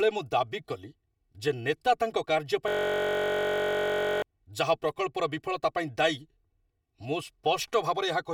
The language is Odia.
ମୁଁ ଦାବି କଲି ଯେ ନେତା ତାଙ୍କ କାର୍ଯ୍ୟ ଯାହା ପ୍ରକଳ୍ପର ବିଫଳତା ପାଇଁ ଦାୟୀ, ମୁଁ ସ୍ପଷ୍ଟ ଭାବରେ ଏହା